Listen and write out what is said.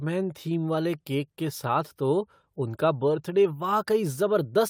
Batman theme वाले cake के साथ तो उनका बर्थडे वाकई ज़बरदस्त